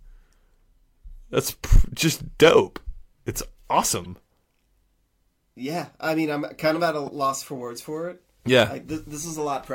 That's pr- just dope. It's awesome. Yeah, I mean, I'm kind of at a loss for words for it. Yeah, like, th- this is a lot of